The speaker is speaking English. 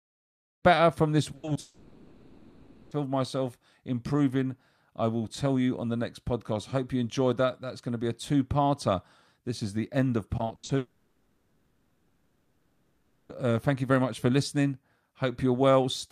If I get better from this water feel myself improving, I will tell you on the next podcast. Hope you enjoyed that. That's going to be a two parter. This is the end of part two. Uh, thank you very much for listening. Hope you're well. Stay